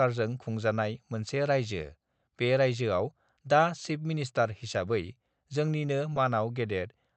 सरकारजों खुंजानाय मोनसे रायजो बे रायजोआव दा सिप मिनिस्टार (chief minister) हिसाबै जोंनिनो मानाव गेदेत